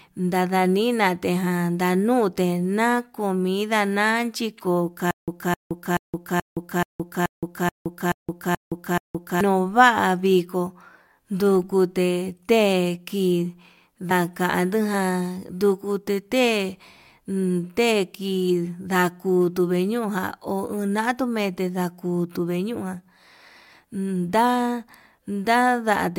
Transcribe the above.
ndana nii nateján nanute na'a comida nana nache nako kukenuu va'a vii, ko'o ndukute tekii ndakanduján ndukutu te'e tekii ndakutu veñuján ho unatuu mete ndakuu kutu veñujan nda ndadate.